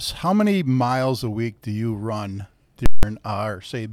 how many miles a week do you run during our, say,